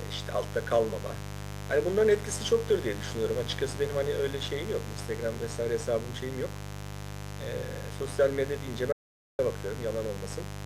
işte altta kalmama. Hani bunların etkisi çoktur diye düşünüyorum. Açıkçası benim hani öyle şeyim yok. Instagram vesaire hesabım şeyim yok. E, sosyal medya deyince ben bakıyorum. Yalan olmasın.